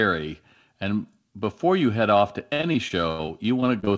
carry? And before you head off to any show, you want to go